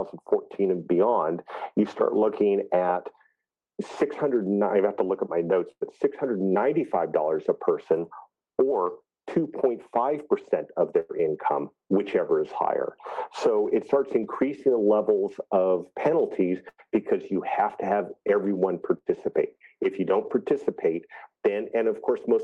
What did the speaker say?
2014 and beyond, you start looking at 609 I have to look at my notes, but $695 a person or 2.5% of their income, whichever is higher. So it starts increasing the levels of penalties because you have to have everyone participate. If you don't participate, then, and of course, most